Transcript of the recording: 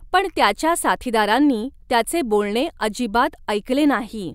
पण त्याच्या साथीदारांनी त्याचे बोलणे अजिबात ऐकले नाही.